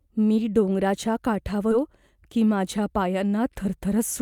मी डोंगराच्या काठावर राहिलो की माझ्या पायांना थरथरच